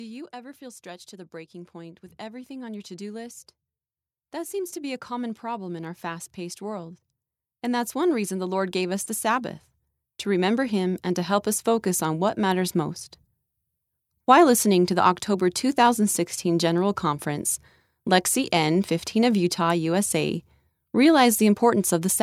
you ever feel stretched to the breaking point with everything on your to do list? That seems to be a common problem in our fast paced world. And that's one reason the Lord gave us the Sabbath to remember Him and to help us focus on what matters most. While listening to the October 2016 General Conference, Lexi N., 15 of Utah, USA, realized the importance of the